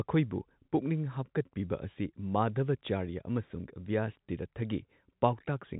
ꯃꯈꯣꯏꯕꯨ ꯄꯨꯛꯅꯤꯡ ꯍꯥꯞꯀꯠꯄꯤꯕ ꯑꯁꯤ ꯃꯥꯙꯕꯆꯥꯔ꯭ꯌꯥ ꯑꯃꯁꯨꯡ ꯕ꯭ꯌꯥꯁꯇꯤꯔꯊꯒꯤ ꯄꯥꯎꯇꯥꯛꯁꯤꯡ